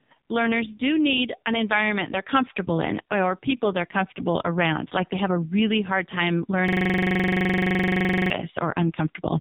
learners do need an environment they're comfortable in or people they're comfortable around. Like they have a really hard time learning nervous or uncomfortable.